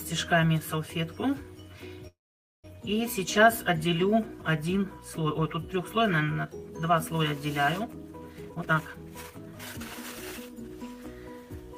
стежками салфетку. И сейчас отделю один слой. Ой, тут трехслойный, наверное, два слоя отделяю. Вот так.